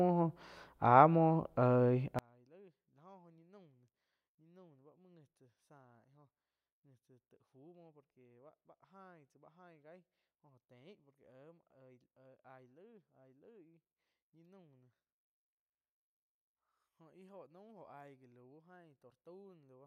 muo áh muo oih aig laih la oh jó ñi naum ñi naum noh báh muo nji tsá naíh jóh tai fu muoh kie bá-bá ain tsa tsi jaig óh tein por que émuo eig-eig aig laih íh ñi naum. Jó íh óho naum óh aig lau ain tortau no lau